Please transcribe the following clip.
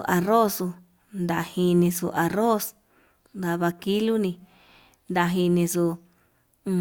arrozxo tajinixu arroz ndava kilo nii ndajinixu